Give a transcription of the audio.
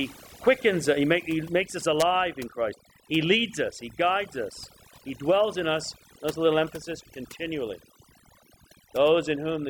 quickens, he, make, he makes us alive in Christ. He leads us, he guides us, he dwells in us. Notice a little emphasis continually. Those in whom the